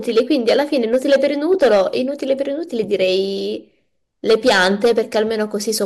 quindi alla fine inutile per inutile, inutile per inutile direi le piante, perché almeno così so